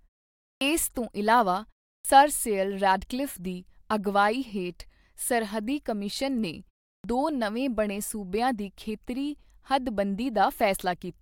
ਇਸ ਤੋਂ ਇਲਾਵਾ, ਸਰ ਸਿਰਿਲ ਰੈਡਕਲਿਫ਼ ਦੀ ਅਗਵਾਈ ਹੇਠ ਸਰਹੱਦੀ ਕਮਿਸ਼ਨ ਨੇ ਦੋ ਨਵੇਂ ਬਣੇ ਸੂਬਿਆਂ ਦੀ ਖੇਤਰੀ ਹੱਦਬੰਦੀ ਦਾ ਫੈਸਲਾ ਕੀਤਾ।